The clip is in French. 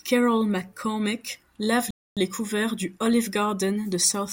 Carol McCormick, lave les couverts du Olive Garden de South